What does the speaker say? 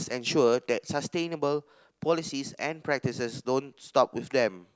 ensure that sustainable policies and practices don't stop with them